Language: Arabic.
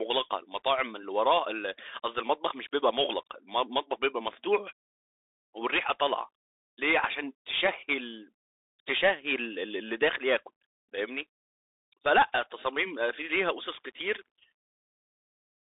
مغلقه المطاعم اللي وراه ال- قصدي المطبخ مش بيبقى مغلق الم- المطبخ بيبقى مفتوح والريحه طالعه ليه عشان تشهي ال- تشهي ال- ال- اللي داخل ياكل فاهمني فلا التصاميم في ليها اسس كتير